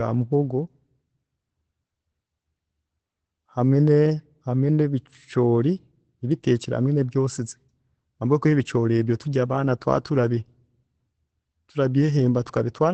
muhogo hamwe ne- hamwe nebicoori biteekire hamwe nebyosize habwokuba ebicoori ebyo turi abaana tukaba tura bi- tura byeehemba tukabitwaara